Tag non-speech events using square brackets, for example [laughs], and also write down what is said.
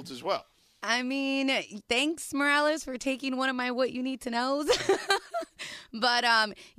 as well. I mean, thanks Morales for taking one of my what you need to knows. [laughs] but um,